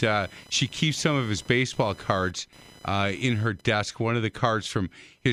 uh, she keeps some of his baseball cards uh, in her desk, one of the cards from his